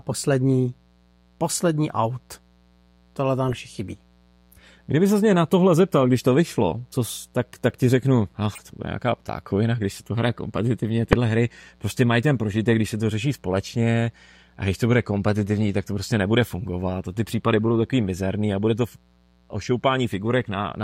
poslední, poslední aut. Tohle tam vše chybí. Kdyby se z něj na tohle zeptal, když to vyšlo, co, tak, tak ti řeknu, ach, to bude nějaká ptákovina, když se to hraje kompetitivně, tyhle hry prostě mají ten prožitek, když se to řeší společně a když to bude kompetitivní, tak to prostě nebude fungovat a ty případy budou takový mizerný a bude to ošoupání figurek na, na